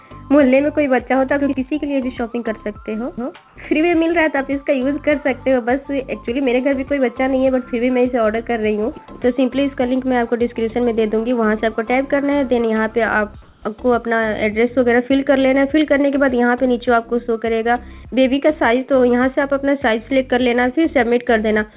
मोहल्ले में कोई बच्चा हो तो आप किसी के लिए भी शॉपिंग कर सकते हो फ्री हाँ? में मिल रहा है तो आप इसका यूज़ कर सकते हो बस एक्चुअली मेरे घर भी कोई बच्चा नहीं है बट फिर भी मैं इसे ऑर्डर कर रही हूँ तो सिंपली इसका लिंक मैं आपको डिस्क्रिप्शन में दे दूंगी वहाँ से आपको टाइप करना है देन यहाँ पे आप आपको अपना एड्रेस वगैरह फिल कर लेना है फिल करने के बाद यहाँ पे नीचे आपको शो करेगा बेबी का साइज़ तो यहाँ से आप अपना साइज़ सेलेक्ट कर लेना फिर सबमिट कर देना